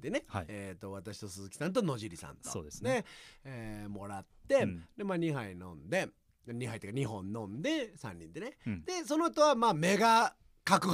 でね、はい、えー、と私と鈴木さんと野尻さんと、ね、そうですねえー、もらって、うん、でまあ、2杯飲んで2杯っていうか2本飲んで3人でね、うん、でその後はまあメガ角